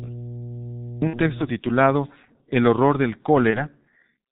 Un texto titulado El horror del cólera